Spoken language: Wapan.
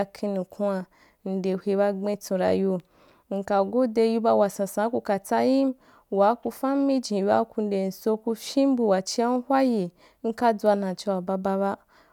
khenekhen’a, ndewe ba gben ra yiu, nka godeyiu ba wasansa’a kuka tsayim, waa ku fanmi jiu ba, kunden mso kupyimbu wachia mhwayi, nkadzwa nachoa bababa,